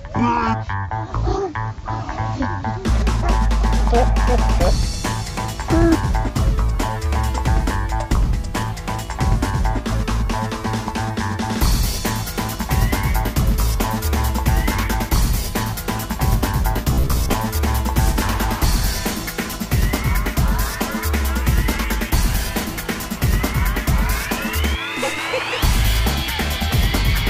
oh, oh.